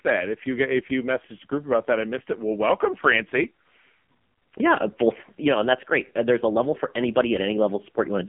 that. If you if you messaged the group about that, I missed it. Well, welcome, Francie yeah, both you know, and that's great. There's a level for anybody at any level support you want